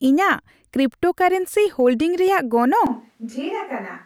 ᱤᱧᱟᱹᱜ cryptocurrency holding ᱨᱮᱭᱟᱜ ᱜᱚᱱᱚᱝ ᱰᱷᱮᱨ ᱟᱠᱟᱱᱟ ᱾